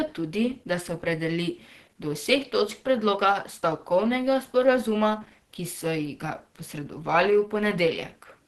tudi, da se opredeli do vseh točk predloga stavkovnega sporazuma, ki so ji ga posredovali v ponedeljek.